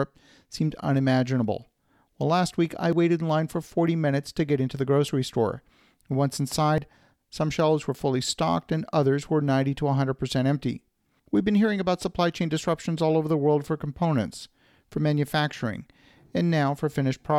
seemed unimaginable. Well, last week I waited in line for 40 minutes to get into the grocery store. Once inside, some shelves were fully stocked and others were 90 to 100% empty. We've been hearing about supply chain disruptions all over the world for components, for manufacturing, and now for finished